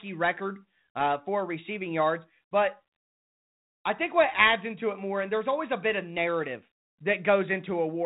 record uh, for receiving yards. But I think what adds into it more, and there's always a bit of narrative that goes into awards,